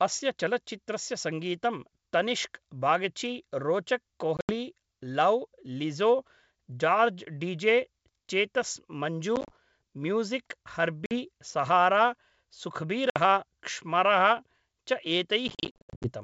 अस्य चलच्चित्रस्य सङ्गीतं तनिष्क् बागची रोचक् कोहली लौव् लिज़ो जार्ज्डीजे चेतस् मञ्ज् म्यूज़िक् हर्बी सहारा सुखबीरः क्ष्मरः च एतैः रचितम्